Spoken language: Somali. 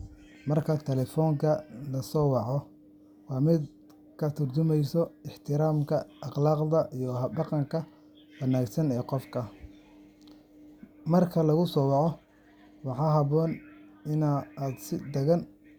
marka telefoonka la soo waco waa mid ka tarjumeysa ixtiraamka, akhlaaqda, iyo hab-dhaqanka wanaagsan ee qofka. Marka laguu soo waco, waxaa habboon in aad si deggan